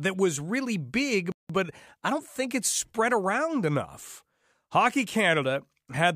that was really big, but I don't think it's spread around enough. Hockey Canada had